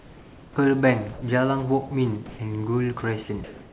Pearl Bank Jalan Kwok Min and Gul Crescent